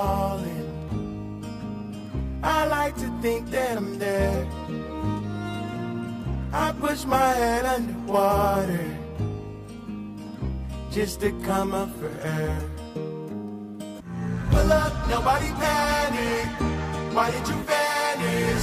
all in I like to think that I'm there. I push my head underwater just to come up for air. Pull up, nobody panic. Why did you vanish?